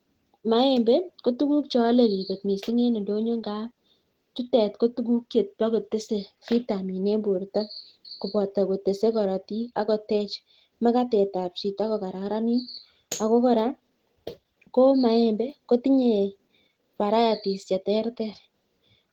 moembe ko tuguk cheole biik kot missing ingap chutet ko tuguk chebakotese vitamin en borto kobotoo kotesee korotik ak kotech bortab chito kokaararanik ako kora ko miembe kotinye farayatis cheterter